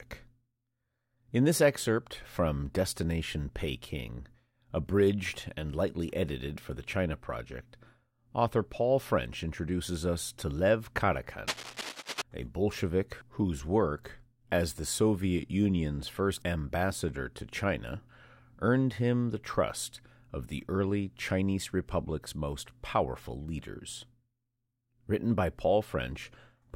In this excerpt from Destination Peking, abridged and lightly edited for the China Project, author Paul French introduces us to Lev Karakhan, a Bolshevik whose work as the Soviet Union's first ambassador to China earned him the trust of the early Chinese Republic's most powerful leaders. Written by Paul French